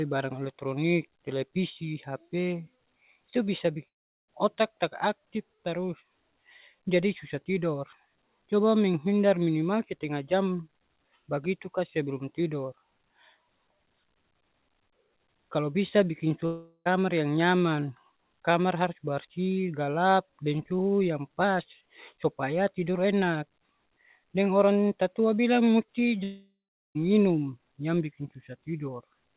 barang elektronik, telepisi, hp, itu bisa biking otak tak aktip tarus. Jadi susah tidor. Coba menghindar minimal setengah jam bagitu ka sebelum tidor. Kalo bisa biking kamar yang nyaman. Kamar harus barsi, galap, deng suhu yang pas. Supaya tidur enak. Deng orang tatua bilang musti minum. Jang biking susah tidor.